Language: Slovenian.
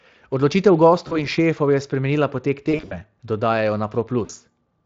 Odločitev gostov in šefov je spremenila potek tekme, dodajajo na Pro Plus.